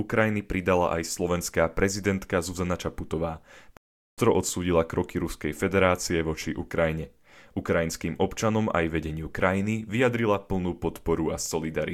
Ukrajiny pridala aj slovenská prezidentka Zuzana Čaputová. ostro odsúdila kroky Ruskej federácie voči Ukrajine. Ukrajinským občanom aj vedeniu krajiny vyjadrila plnú podporu a solidaritu.